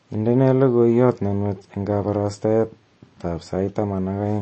Indenee logoiyot nenwach eng kabarastaetab sait taman ak aeng